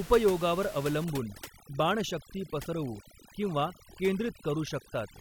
उपयोगावर अवलंबून, बाण शक्ती पसरवू किंवा केंद्रित करू शकतात.